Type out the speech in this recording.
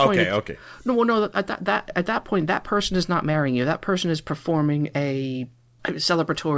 point, okay, okay. No, well, no. At that, that at that point, that person is not marrying you. That person is performing a celebratory